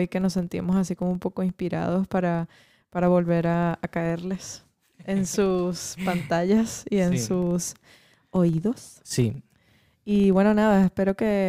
que nos sentimos así como un poco inspirados para, para volver a, caerles en sus pantallas y en sus oídos. Sí. Y bueno, nada, espero que,